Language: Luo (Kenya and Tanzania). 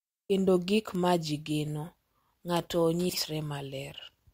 Kendo gik ma ji geno ng’ato onyisre maler.